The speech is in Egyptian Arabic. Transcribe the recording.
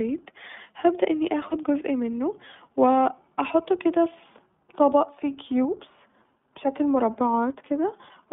البيت هبدأ إني آخد جزء منه و أحطه ف طبق في كيوبس بشكل مربعات كده